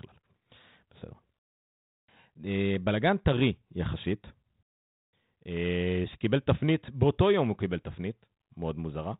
בסדר. בלגן טרי יחסית, שקיבל תפנית, באותו יום הוא קיבל תפנית, מאוד מוזרה,